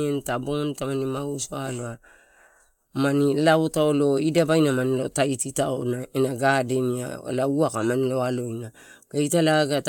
aniani ta boni tamani, mausu alo, mani lao taulo, ida baina manilo taiti tauna ena gadeniai waka mani lo alo ina aga